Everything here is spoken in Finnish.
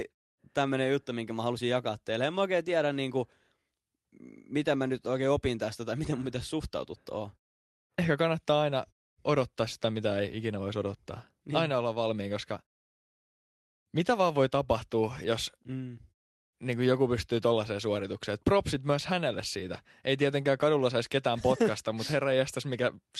tämmöinen juttu, minkä mä halusin jakaa teille. En mä oikein tiedä, niin kuin, mitä mä nyt oikein opin tästä tai miten mun pitäisi suhtautua tuohon. Ehkä kannattaa aina odottaa sitä, mitä ei ikinä voisi odottaa. Niin. Aina olla valmiin, koska mitä vaan voi tapahtua, jos mm. niin kuin joku pystyy tollaiseen suoritukseen. Et propsit myös hänelle siitä. Ei tietenkään kadulla saisi ketään potkasta, mutta herra jästäs mikä